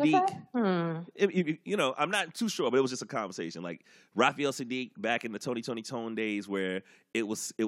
Saadiq? Hmm. If, if, you know, I'm not too sure, but it was just a conversation. Like Raphael Saadiq back in the Tony Toni Toné days, where it was it